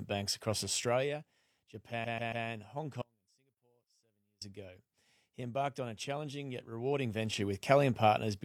banks across Australia, Japan, Hong Kong, ago, he embarked on a challenging yet rewarding venture with Kelly and Partners